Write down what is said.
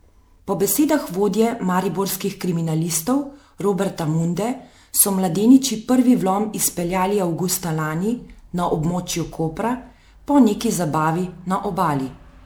Po besedah vodje mariborskih kriminalistov Roberta Munde so mladeniči prvi vlom izpeljali avgusta lani na območju Kopra, po neki zabavi na Obali.